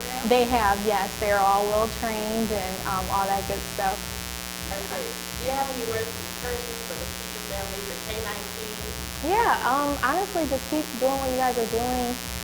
program? They have, yes. They are all well trained and um, all that good stuff. Do you have any words of encouragement for the Peacher family, the K-19? Yeah, um, honestly, just keep doing what you guys are doing.